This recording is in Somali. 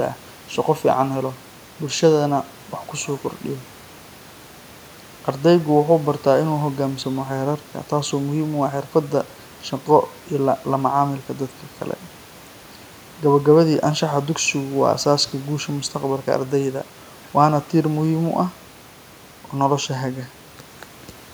ah, shaqo fiican helo, bulshadana wax ku soo kordhiyo. Ardaygu wuxuu bartaa inuu u hoggaansamo xeerarka, taas oo muhiim u ah xirfadda shaqo iyo la macaamilka dadka kale. Gabagabadii, anshaxa dugsigu waa aasaaska guusha mustaqbalka ardayda, waana tiir muhiim ah oo nolosha haga.